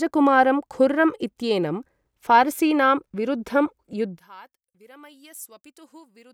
राजकुमारं खुर्रम् इत्येनं, फारसीनां विरुद्धं युद्धात् विरमय्य स्वपितुः